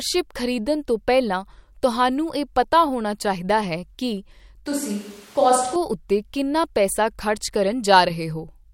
ਖਰੀਦਣ ਤੋਂ ਪਹਿਲਾਂ, ਤੁਹਾਨੂੰ ਇਹ ਪਤਾ ਹੋਣਾ ਚਾਹੀਦਾ ਹੈ ਕਿ ਤੁਸੀਂ ਕੌਸਟਕੋ ਉੱਤੇ ਕਿੰਨਾ ਪੈਸਾ ਖਰਚ ਕਰਨ ਜਾ ਰਹੇ ਹੋ।